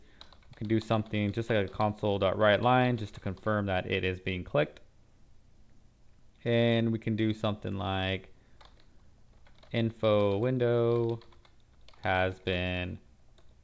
we can do something just like a console.write line just to confirm that it is being clicked. And we can do something like info window has been